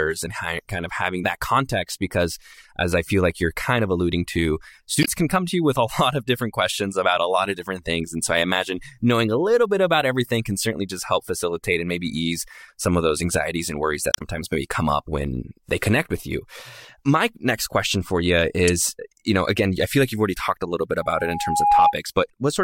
others and ha- kind of having that context because as i feel like you're kind of alluding to students can come to you with a lot of different questions about a lot of different things and so i imagine knowing a little bit about everything can certainly just help facilitate and maybe ease some of those anxieties and worries that sometimes maybe come up when they connect with you my next question for you is you know, again, I feel like you've already talked a little bit about it in terms of topics, but what sort